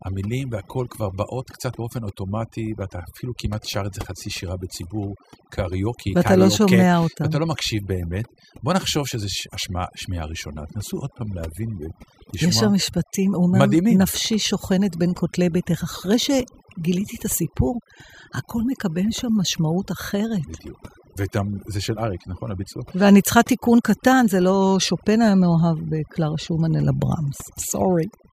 המילים והכל כבר באות קצת באופן אוטומטי, ואתה אפילו כמעט שר את זה חצי שירה בציבור, קריוקי, ואתה קריוקה, לא שומע אותה. ואתה לא מקשיב באמת. בוא נחשוב שזו השמיעה השמיע הראשונה. תנסו עוד פעם להבין ולשמוע. יש שם משפטים, הוא אומר, מדהימים. נפשי שוכנת בין כותלי ביתך. אחרי שגיליתי את הסיפור, הכל מקבל שם משמעות אחרת. בדיוק. וזה של אריק, נכון, הביצוע? ואני צריכה תיקון קטן, זה לא שופן היה מאוהב בקלרה שומן אלא ברמס. סורי.